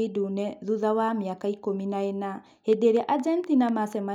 ndune thutha wa mĩaka ikũmi na ĩna hĩndĩĩria Agetina wacemanirie